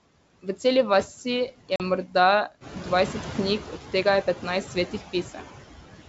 V celi vasi je morda dvajset knjig, od tega je petnajst svetih pisem.